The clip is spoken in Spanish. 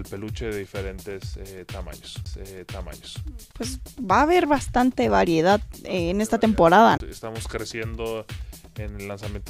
peluche de diferentes eh, tamaños. Pues va a haber bastante variedad eh, en esta temporada, estamos creciendo en el lanzamiento